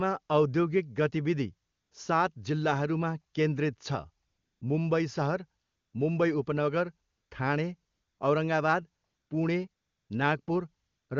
औद्योगिक गतिविधि सात जिल्लाहरूमा केन्द्रित छ, मुम्बई सहर, मुम्बई उपनगर, ठाणे, औरङ्गावाद, पुणे, नागपुर,